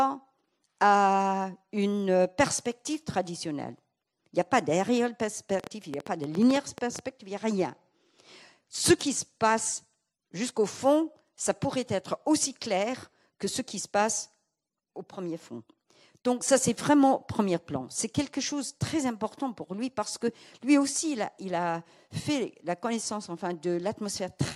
à une perspective traditionnelle. Il n'y a pas d'aérienne perspective, il n'y a pas de linéaire perspective, il n'y a rien. Ce qui se passe jusqu'au fond, ça pourrait être aussi clair que ce qui se passe au premier fond. Donc ça, c'est vraiment premier plan. C'est quelque chose de très important pour lui parce que lui aussi, il a, fait la connaissance enfin, de l'atmosphère très,